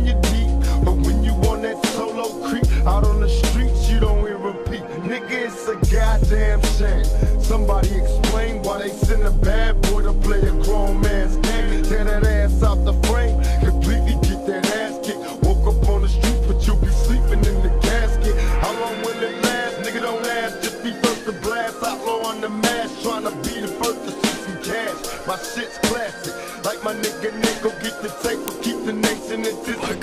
you're deep, but when you on that solo creep, out on the streets, you don't hear repeat. Nigga, it's a goddamn shame. Somebody explain why they send a bad boy to play a grown man's game. Tear that ass off the frame, completely get that ass kicked. Woke up on the street, but you be sleeping in the casket. How long will it last? Nigga, don't last. Just be first to blast. on the mask, trying to be the first to see some cash. My shit's my nigga nigga get the tape, but keep the nation anticipating